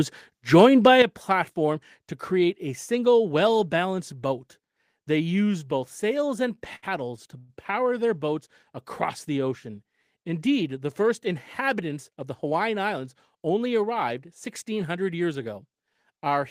joined by a platform to create a single well balanced boat. They used both sails and paddles to power their boats across the ocean. Indeed, the first inhabitants of the Hawaiian Islands only arrived 1600 years ago. Our